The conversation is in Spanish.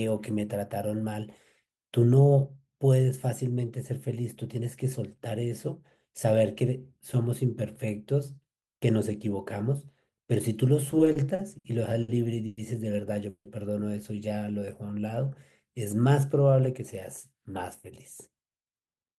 o que me trataron mal, tú no puedes fácilmente ser feliz. Tú tienes que soltar eso, saber que somos imperfectos, que nos equivocamos, pero si tú lo sueltas y lo dejas libre y dices de verdad, yo perdono eso y ya lo dejo a un lado, es más probable que seas más feliz.